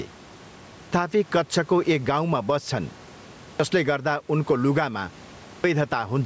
तथापि कच्छको एक गाउँमा बस्छन्, जसले गर्दा उनको लुगामा द्वैधता